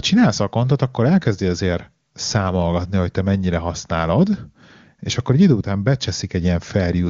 csinálsz a kontot, akkor elkezdi azért számolgatni, hogy te mennyire használod, és akkor egy idő után becseszik egy ilyen fair